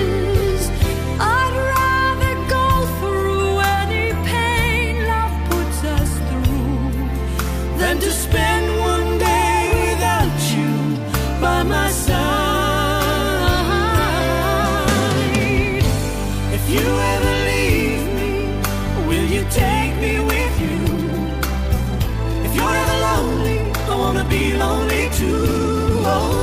and to spend one day without you by my side. If you ever leave me, will you take me?